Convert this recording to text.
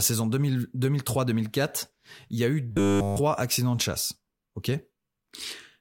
saison 2003-2004, il y a eu 203 accidents de chasse. Ok